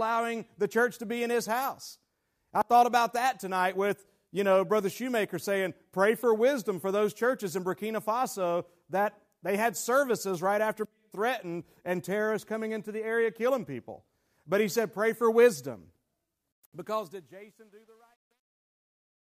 allowing the church to be in his house. I thought about that tonight with, you know, Brother Shoemaker saying, pray for wisdom for those churches in Burkina Faso that they had services right after being threatened and terrorists coming into the area killing people. But he said, pray for wisdom. Because did Jason do the right thing?